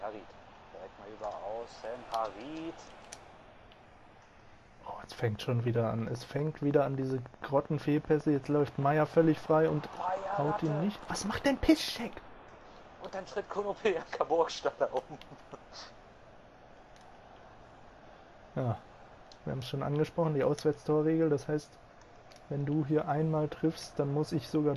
Harit. Direkt mal über außen. Harit. Oh, jetzt fängt schon wieder an. Es fängt wieder an diese Grottenfehlpässe. Jetzt läuft Meier völlig frei und Meier, haut ihn nicht. Was macht denn Pisscheck? Und dann tritt Konopianka Burgstaller um. Ja, wir haben es schon angesprochen, die Auswärtstorregel. Das heißt, wenn du hier einmal triffst, dann muss ich sogar